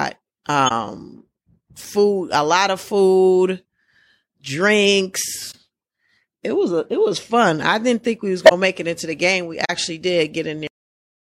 lot. Um, food, a lot of food, drinks. It was a, it was fun. I didn't think we was gonna make it into the game. We actually did get in